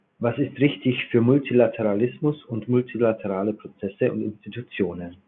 Was ist richtig für Multilateralismus und multilaterale Prozesse und Institutionen?